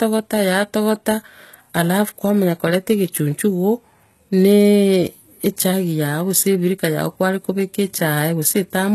yatogota, yatogota, alafu kwamanya koreta egechunchugo, na echagi yago gose ebirika yago kwarekobeka echae gose ethermos,